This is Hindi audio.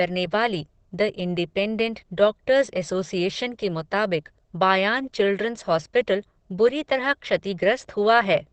करने वाली, द इंडिपेंडेंट डॉक्टर्स एसोसिएशन के मुताबिक़, बायान चिल्ड्रन्स हॉस्पिटल, बुरी तरह क्षतिग्रस्त हुआ है.